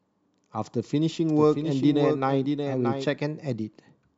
after finishing work and dinner at night I will check and edit